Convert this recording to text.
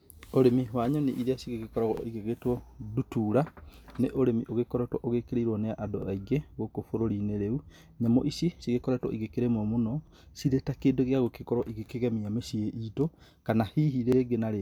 Ũrimi wa nyoni iria cigĩkoragwo cigĩgĩtwo ndutura, nĩ ũrimi ũgĩkoretwo ũgĩkĩrĩirwo nĩ andũ aingĩ gũkũ bũrũri-inĩ rĩu. Nyamũ ici cigĩkoretwo ikĩrĩmwo mũno cirĩ ta kĩndũ gĩa gũgĩkorwo ikĩgemia mĩciĩ itũ. Kana hihi rĩngĩ na